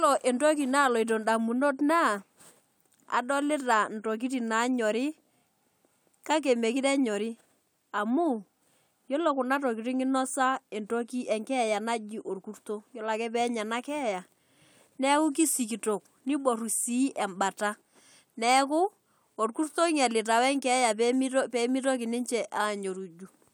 entoki naloito ndamunot naa adolita ntokitin nanyori kake mekure enyori amu yiolo kuna tokitin , inosa entoki , enkeeya naji orkuro , yiolo ake penya enakeeya neeku kisikitok niboru sii embata , neeku orkurto oinyialita wenkeeya pemitoki ninche anyoriju.